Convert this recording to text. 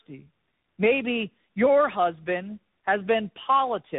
Maybe your husband has been politics